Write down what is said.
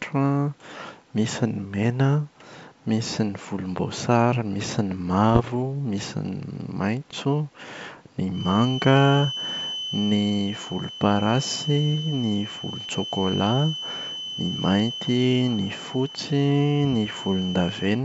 an: Misy ny mena an, misy ny volomboasary, misy ny mavo, misy ny maitso, ny manga, ny volomparasy, ny volontsokolà, ny mainty, ny fotsy, ny volondavenona.